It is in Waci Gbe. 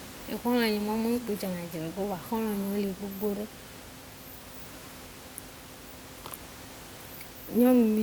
Ehɔlɔ̃ nye mao ko dzɔna dzi nam, kpɔa ehɔlɔ̃ nye o li gbogbo ɖe. Nyɔnuvio